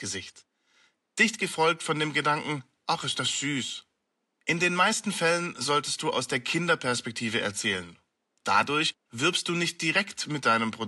Gesicht. Dicht gefolgt von dem Gedanken, ach ist das süß. In den meisten Fällen solltest du aus der Kinderperspektive erzählen Dadurch wirbst du nicht direkt mit deinem